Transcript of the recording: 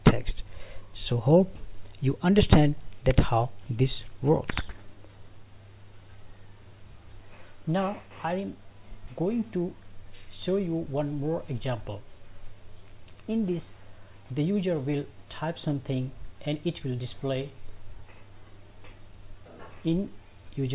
text so hope you understand that how this works now I am going to show you one more example in this the user will type something and it will display in user